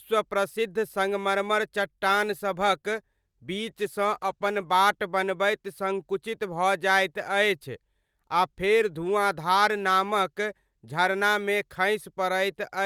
विश्वप्रसिद्ध सङ्गमरमर चट्टानसभक बीचसँ अपन बाट बनबैत सङ्कुचित भऽ जाइत अछि आ फेर धुआँधार नामक झरनामे खसि पड़ैत